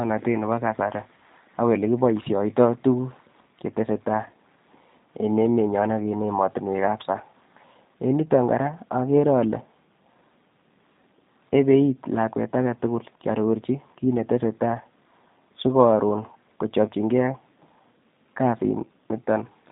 musonotot nebo kasari agolekiboisyoitoi tuguk chetesei tai eng emet nyo ak eng ematinwek ab sang. Eng yutok kora agere ale ebeiit lakwet agetugul kiarorchi kiit netesetai sigaron kochopchingei kasit nito